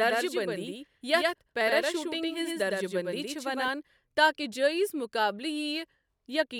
درجہٕ بندی یتھ پیرا شوٹنگ ہنٛز درجہٕ بندی چھِ وَنان تاکہ جایز مقابٕلہٕ یِیہِ یقینی